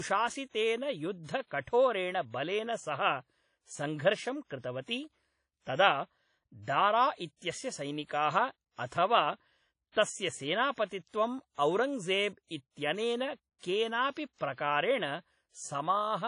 सुअनुशासितेन युद्धकठोरेण बलेन सह संघर्षं कृतवती, तदा दारा इत्यस्य सैनिकाः अथवा तस्य सेनापतित्वं औरङ्गजेब् इत्यनेन केनापि प्रकारेण समाः